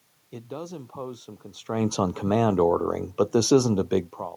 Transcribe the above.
It does impose some constraints on command ordering, but this isn't a big problem.